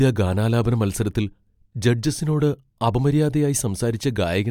ഗാനാലാപന മത്സരത്തിൽ ജഡ്ജസിനോട് അപമര്യാദയായി സംസാരിച്ച ഗായകന്റെ